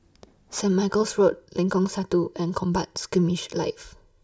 St Michael's Road Lengkong Satu and Combat Skirmish Live